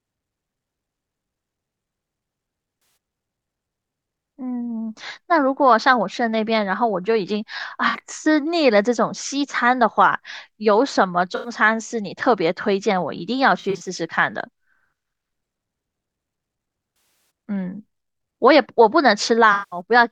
嗯，那如果像我去的那边，然后我就已经啊吃腻了这种西餐的话，有什么中餐是你特别推荐我一定要去试试看的？嗯，我也我不能吃辣不要